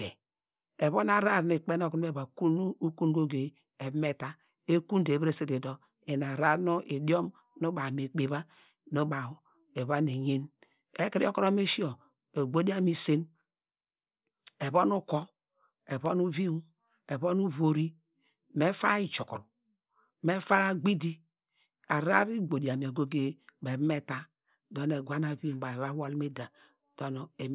evon ahrar nu ekpeiny nu okunu me va kun ukun goge evan me ta, ekun de eviresete dor ina ahrar nu idiom nu baw me kpeva nu baw evon nu eyein, ekiri yor kuro mu esiyo, egbediam isen evon uko, evon uviuny, evon uvori, me va ijukuru, me faa gbidi ahrar igbediam yor goge baw eva me ta dor nu egwanu aviuny baw eva wol mu eda dor nu eva